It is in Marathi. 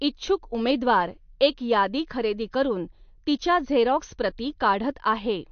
इच्छुक उमेदवार एक यादी खरेदी करून तिच्या झेरॉक्स प्रती काढत आहे.